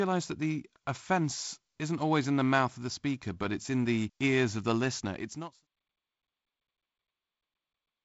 realised that the offence isn't always in the mouth of the speaker, but it's in the ears of the listener. It's not so much what you're saying, but what I'm hearing